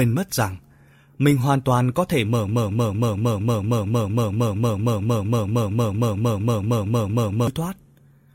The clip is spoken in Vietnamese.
mất rằng mình hoàn toàn có thể mở thoát.